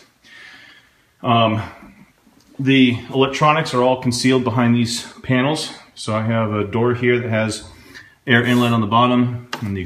Um, the electronics are all concealed behind these panels. So I have a door here that has air inlet on the bottom and the